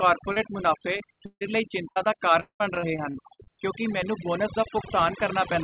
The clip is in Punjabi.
ਕਾਰਪੋਰੇਟ ਮੁਨਾਫ਼ੇ ਮੇਰੇ ਲਈ ਚਿੰਤਾ ਦਾ ਕਾਰਨ ਬਣ ਰਹੇ ਹਨ, ਕਿਉਂਕਿ ਮੈਨੂੰ ਬੋਨਸ ਦਾ ਭੁਗਤਾਨ ਕਰਨਾ